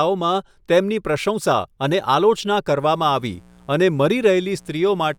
કિસ્સાઓમાં તેમની પ્રસંશા અને આલોચના કરવામાં આવી, અને મરી રહેલી સ્ત્રીઓ માટે